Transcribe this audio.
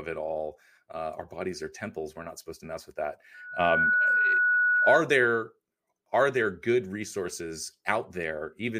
of it all. Uh, our bodies are temples. We're not supposed to mess with that. Um, eh, are there are there good resources out there, even